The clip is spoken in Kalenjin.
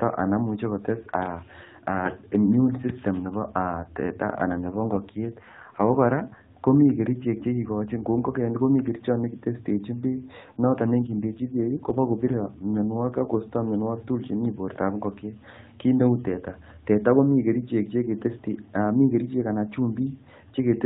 anan imuche kotes immune system nebo tata anan nebo ingokyet, ako kora komi kerichek chegikochin kou ngogenik komi kerichot nekitestesjin beek, noton neigindechi beek ii kobokobire mionwogik ak kosto mionwogik tugul chemi bortab ingokyet, kit neu teta komi kerichek anan chumbik